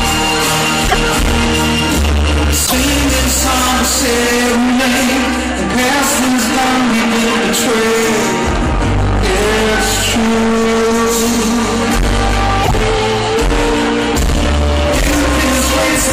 you.